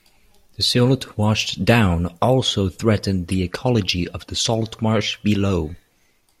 The silt washed down also threatened the ecology of the saltmarsh below.